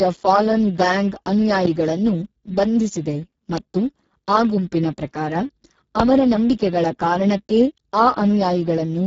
fallen Gong ಅನುಯಾಯಿಗಳನ್ನು ಬಂಧಿಸಿದೆ ಮತ್ತು, ಆ ಗುಂಪಿನ ಪ್ರಕಾರ, ಅವರ ನಂಬಿಕೆಗಳ ಕಾರಣಕ್ಕೇ ಆ ಅನುಯಾಯಿಗಳನ್ನು